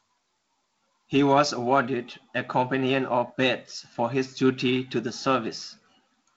He was awarded a Companion of the Bath for his duty to the service.